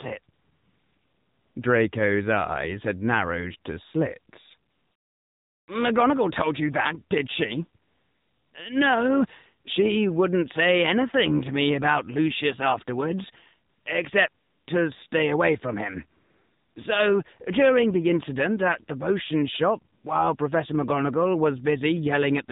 it. Draco's eyes had narrowed to slits. McGonagall told you that, did she? No, she wouldn't say anything to me about Lucius afterwards, except to stay away from him. So, during the incident at the potion shop, while Professor McGonagall was busy yelling at the